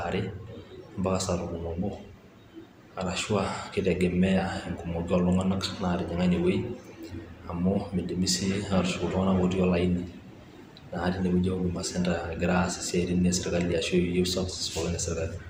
are mpaka saa tomon oobo, aashu aa kitegemea enkumoki oltunganak naatijing'a ine wueji. amu midimi aatushuk iltunganak otiii olaini. naa tene wueji e huduma center, egirae aas tene wueji isiatin esirkali.